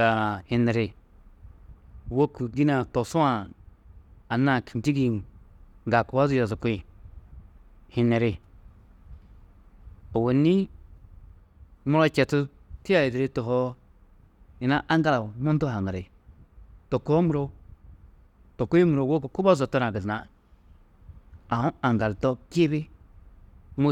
hiniri, wôku dîne-ã tosuã anna-ã kînjigi-ĩ ŋga koo di yodurki? Hiniri, ôwonni muro četu tia yûdurie tohoo, yina aŋgala mundu haŋiri, to koo muro, to kuĩ muro wôku kubo zo tarã gunna aũ aŋgaldo gibi môši